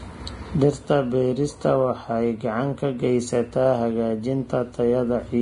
Dhirta beerista waxay gacan ka geysataa hagaajinta tayada